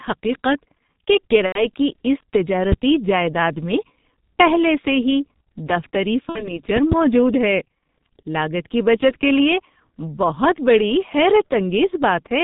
حقیقت کہ کرایے کی اس تجارتی جائیداد میں پہلے سے ہی دفتری فرنیچر موجود ہے، لاگت کی بچت کے لیے بہت بڑی حیرت انگیز بات ہے۔